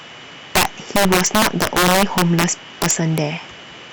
but he was not the only homeless person there